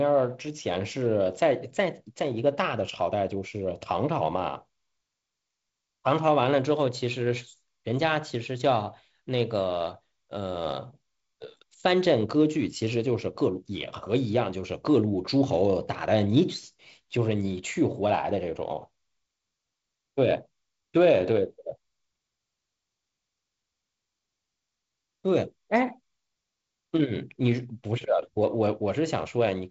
面儿之前是在在在一个大的朝代，就是唐朝嘛。唐朝完了之后，其实是人家其实叫那个呃呃藩镇割据，其实就是各路也和一样，就是各路诸侯打的你死就是你去活来的这种。对对对对，哎，嗯，你是不是啊我我我是想说呀，你